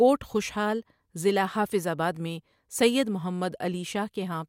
کوٹ خوشحال ضلع حافظ آباد میں سید محمد علی شاہ کےہاں